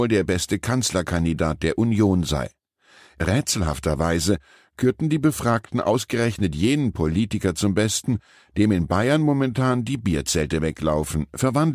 wohl der beste Kanzlerkandidat der Union sei. Rätselhafterweise kürten die Befragten ausgerechnet jenen Politiker zum Besten, dem in Bayern momentan die Bierzelte weglaufen,